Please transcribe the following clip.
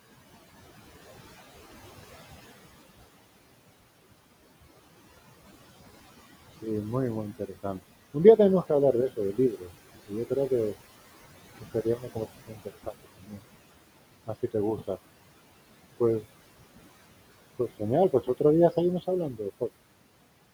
sí, muy, muy interesante. Un día tenemos que hablar de eso, de libros, porque yo creo que, que sería una conversación interesante también. Más si te gusta. Pues, pues genial, pues otro día seguimos hablando, José.